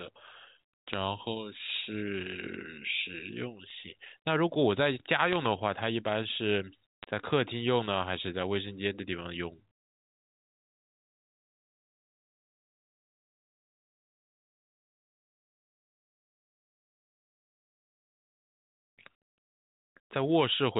的，然后是实用性。那如果我在家用的话，它一般是在客厅用呢，还是在卫生间的地方用？在卧室会